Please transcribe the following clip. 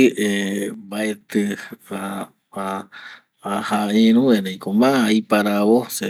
˂hesitation˃ mbaeti va aja iru erei ko ma aiparavo jae se